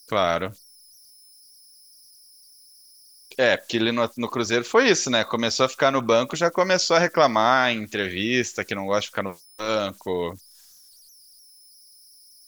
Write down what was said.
claro. É, porque ele no, no Cruzeiro foi isso, né? Começou a ficar no banco, já começou a reclamar em entrevista que não gosta de ficar no banco.